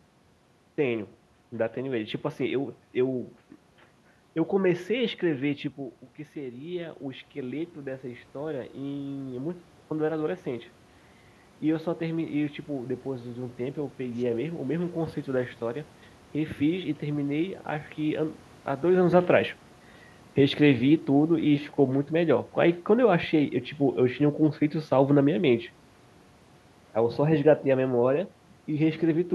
tenho, ainda tenho ele. Tipo assim, eu, eu, eu comecei a escrever, tipo, o que seria o esqueleto dessa história em, muito, quando eu era adolescente. E eu só terminei, e, tipo, depois de um tempo, eu peguei a mesmo, o mesmo conceito da história, refiz e terminei, acho que an- há dois anos atrás. reescrevi tudo e ficou muito melhor. Aí quando eu achei, eu tipo, eu tinha um conceito salvo na minha mente. Aí eu só resgatei a memória e reescrevi